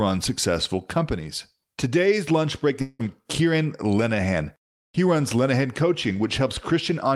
run successful companies. Today's lunch break from Kieran Lenihan. He runs Lenihan Coaching, which helps Christian